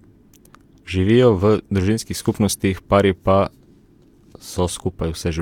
Živijo v družinskih skupnostih, pari pa so skupaj vse